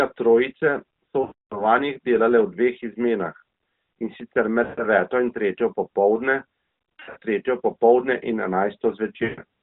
trojice so v stanovanjih delale v dveh izmenah, in sicer med deveto in tretjo popoldne ter tretjo popoldne in enajsto zvečer.